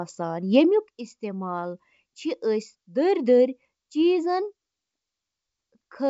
خٲطرٕ بجلی